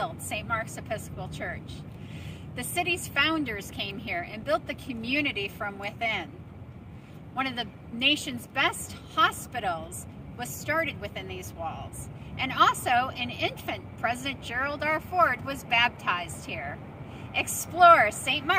build St. Mark's Episcopal Church. The city's founders came here and built the community from within. One of the nation's best hospitals was started within these walls. And also, an infant, President Gerald R. Ford, was baptized here. Explore St.